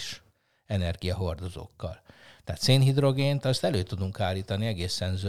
energiahordozókkal. Tehát szénhidrogént azt elő tudunk állítani egészen